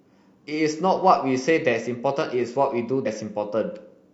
it is not what we say that's important it's what we do that's important